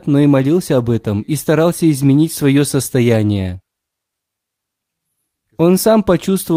но и молился об этом и старался изменить свое состояние. Он сам почувствовал